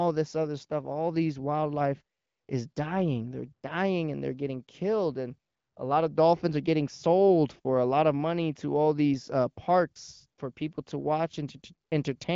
this other stuff. All these wildlife is dying. They're dying and they're getting killed. And a lot of dolphins are getting sold for a lot of money to all these uh, parks for people to watch and to entertain.